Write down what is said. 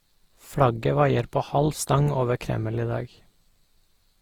Flagget vaier på halv stang over Kreml i dag.